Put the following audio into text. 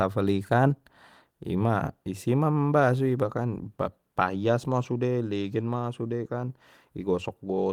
wastafel i kan ima isi ma mam basu ibakan pahias ma sude ligin ma sude kan i gosok gosok